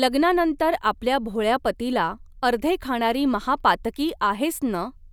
लग्नानंतर आपल्या भोळ्या पतीला अर्धे खाणारी महापातकी आहेस नं